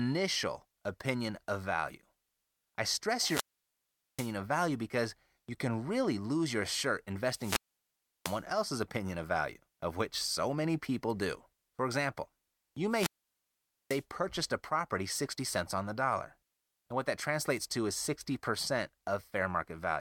initial opinion of value. I stress of value because you can really lose your shirt investing else's opinion of value, of which so many people do. For example, you purchased a property 60 cents on the dollar. And what that translates to is 60% of fair market value,